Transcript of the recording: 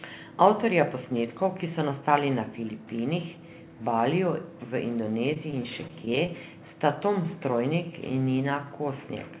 Avtorja posnetkov, ki so nastali na Filipinih, Baliju, v Indoneziji in še kje, sta Tom Strojnik in Nina Kosnjek.